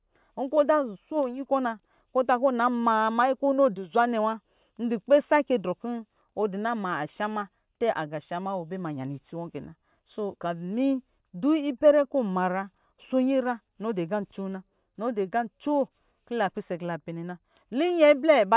nkɔ aza sho nyi kɔ na kɔ takɔ ɔna ma manyi kɔ adɔ zwa nɛ wa nkpɛ shce drɔ kɔ ɔdu na ma ashama tɛ ago shama wo bɛ ma jɛ itsi wɔ kɛ na so ni du ipɛrɛ kɔ ɔuma nyra sho nyi nyra nɔ dɔ aqa ncoo na nɔ du aqa ncoo kɔ lapisɛ kɔ la pɛ nɛ na linyɛ plɛ ba